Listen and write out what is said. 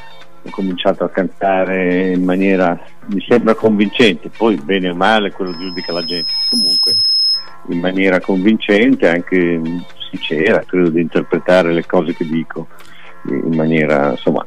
cominciato a cantare in maniera mi sembra convincente, poi bene o male quello giudica la gente, comunque in maniera convincente, anche sincera, credo di interpretare le cose che dico in maniera insomma,